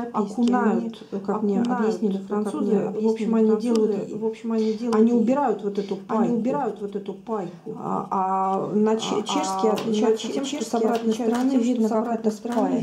европейские, они окунают, как мне объяснили французы, в общем, они делают, они убирают вот эту пайку. А, а на чешские отличаются тем, что с обратной стороны